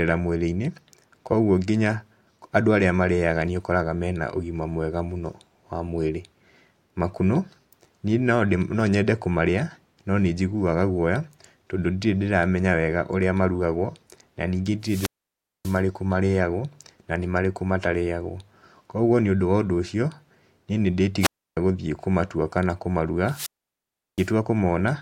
mwĩrĩ-inĩ, koguo nginya andũ arĩa marĩaga nĩ ũkoraga mena ũgima mwega mũno wa mwĩrĩ. Makunũ niĩ no nyende kũmarĩa no nĩ njiguaga guoya, tondũ ndirĩ ndĩramenya wega ũrĩa marugagwo, na ningĩ ndirĩ marĩkũ marĩagwo na nĩ marĩkũ matarĩagwo. Koguo nĩ ũndũ wa ũndũ ũcio niĩ nĩ ndĩtigagĩra gũthiĩ kũmatua kana kũmaruga, ingĩtua kũmona,